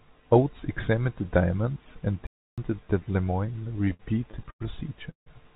Oats examined the diamonds and demanded that Lemoine repeat the procedure.